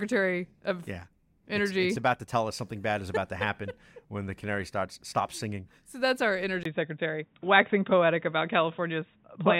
Secretary of yeah energy. It's, it's, about to tell us something bad is about to happen when the canary starts stops singing. So that's our energy secretary waxing poetic about California's plans.